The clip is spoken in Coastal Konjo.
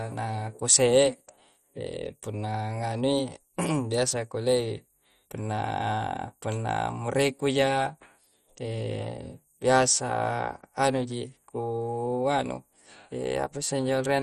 na kosee'e punna ngani biasa kole'e, punna punna mo'reku'ja biasa anu ji ku anu apa senjo